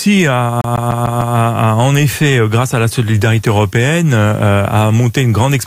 à, en effet, euh, grâce à la solidarité européenne, à monter une grande